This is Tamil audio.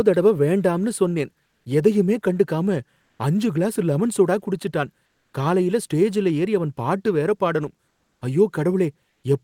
தடவ வேண்டாம்னு சொன்னேன், எதையுமே கண்டுக்காம அஞ்சு கிளாஸ் லெமன் சோடா குடிச்சுட்டான், காலையில ஸ்டேஜ்ல ஏறி அவன் பாட்டு வேற பாடணும், ஐயோ! கடவுளே!